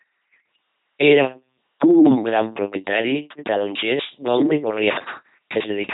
Era un gran propietari de tarongers d'Onda i Borriana que es